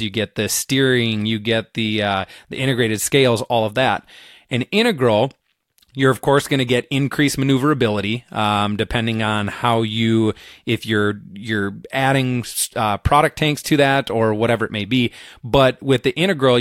you get the steering, you get the, uh, the integrated scales, all of that. An integral you're of course going to get increased maneuverability, um, depending on how you, if you're you're adding uh, product tanks to that or whatever it may be. But with the integral,